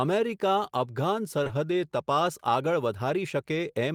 America Afghan સરહદે તપાસ આગળ વધારી શકે એમ